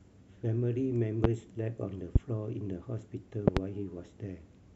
family members slept on the floor in the hospital while he was there